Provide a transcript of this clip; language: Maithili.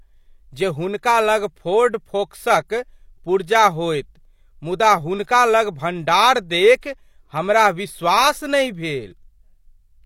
जे हुनका लग फोर्ड फोकसक पुर्जा होयत मुदा हुनका लग भण्डार देखि हमरा विश्वास नहि भेल।